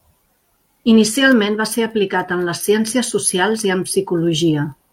Inicialment va ser aplicat en les ciències socials i en psicologia.